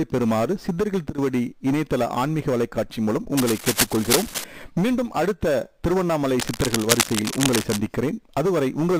பெறுமாறு சித்தர்கள் திருவடி இணையதள ஆன்மீக வலைக்காட்சி மூலம் உங்களை கேட்டுக்கொள்கிறோம் மீண்டும் அடுத்த திருவண்ணாமலை சித்தர்கள் வரிசையில் உங்களை சந்திக்கிறேன் அதுவரை